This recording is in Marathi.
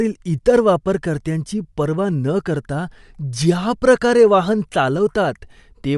इतर वापरकर्त्यांची पर्वा न करता ज्याप्रकारे वाहन चालवतात ते